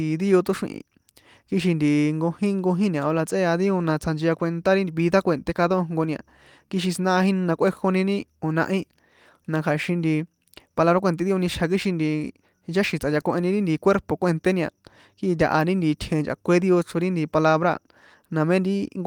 nti dio tóxrihi̱n kixin nti nkojín nkojín ñao la tsꞌea dio na tsjanchia kuentá ri vida kue̱nté cada nkojnkoni a kixin siná á jina kꞌuéjoni ni? O̱ náhí na kja̱xin nti palabra kue̱nté dio nixja kixi ticháxi̱n tsꞌayakoheni ri nti cuerpo kue̱nténi kii ntaha ri itjen ri ncha̱kuén dio ichro ti palabra na mé ri